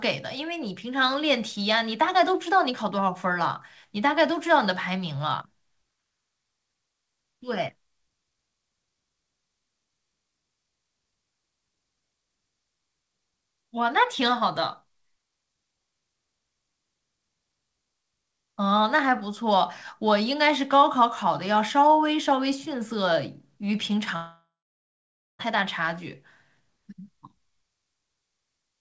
给的，因为你平常练题呀、你大概都知道你考多少分儿了，你大概都知道你的排名了。对，哇，那挺好的，哦，那还不错。我应该是高考考的要稍微稍微逊色于平常太大差距。